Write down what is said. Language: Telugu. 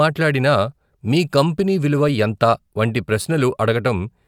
మాట్లాడినా, 'మీ కంపెనీ విలువ ఎంత' వంటి ప్రశ్నలు అడగడం